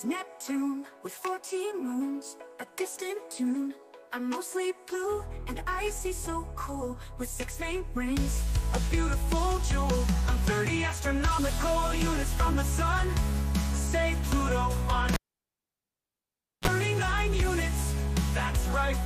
Neptune, with 14 moons, a distant tune. I'm mostly blue and icy so cool with six main rings, a beautiful jewel the sun. Say Pluto, aren't 39 units, that's right,